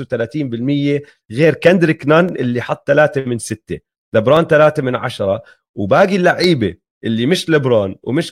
35% غير كندريك نان اللي حط ثلاثة من ستة لبران ثلاثة من عشرة وباقي اللعيبة اللي مش لبران ومش